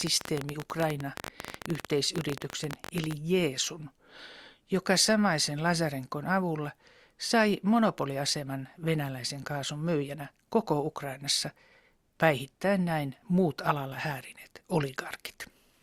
Systeemi Ukraina yhteisyrityksen eli Jeesun, joka samaisen Lazarenkon avulla sai monopoliaseman venäläisen kaasun myyjänä koko Ukrainassa, päihittäen näin muut alalla häärineet oligarkit.